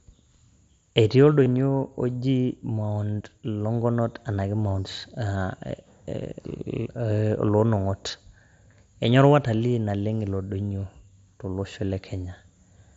Etii oldonyio oji Mount Longonot enaake loo nong'ot, enyorr watalii naleng ilo donyio to losho le Kenya,